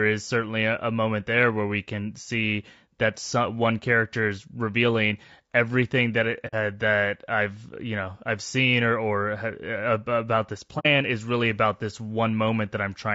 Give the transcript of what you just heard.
is certainly a, a moment there where we can see that some, one character is revealing everything that it had that I've you know I've seen or or about this plan is really about this one moment that I'm trying